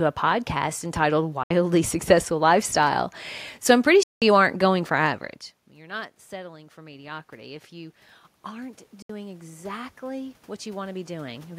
a podcast entitled Wildly Successful Lifestyle. So I'm pretty you aren't going for average. You're not settling for mediocrity. If you aren't doing exactly what you want to be doing, if